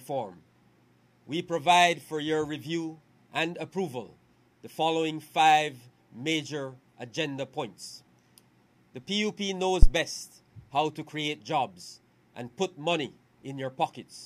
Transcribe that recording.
reform. We provide for your review and approval the following five major agenda points. The PUP knows best how to create jobs and put money in your pockets.